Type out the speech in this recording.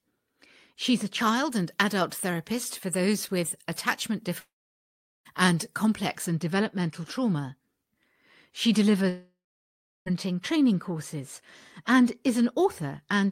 She's a child and adult therapist for those with attachment and complex and developmental trauma. She delivers parenting training courses and is an author and